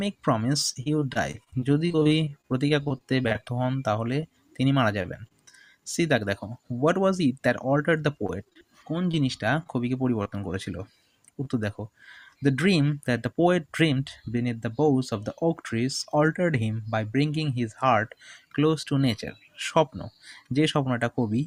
make promise he would die যদি কবি প্রতিজ্ঞা করতে ব্যর্থ হন তাহলে তিনি মারা যাবেন সি দেখ দেখো what was it that alter the poet কোন জিনিসটা কবিকে পরিবর্তন করেছিল উত্তর দেখো The dream that the poet dreamed beneath the boughs of the oak trees altered him by bringing his heart close to nature স্বপ্ন যে স্বপ্নটা কবি